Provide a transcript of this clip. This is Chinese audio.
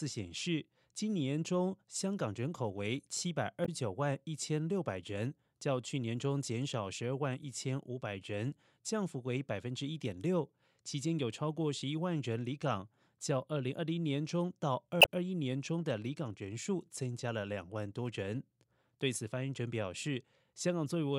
字显示，今年中香港人口为七百二十九万一千六百人，较去年中减少十二万一千五百人，降幅为百分之一点六。期间有超过十一万人离港，较二零二零年中到二二一年中的离港人数增加了两万多人。对此，发言人表示，香港作